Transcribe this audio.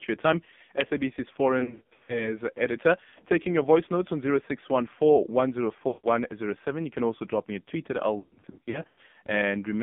for your time. SABC's Foreign Affairs Editor. Taking your voice notes on 0614 You can also drop me a tweet at Aldrin Sampear. And